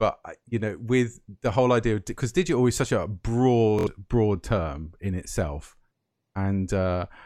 but uh, you know, with the whole idea because digital is such a broad broad term in itself, and uh,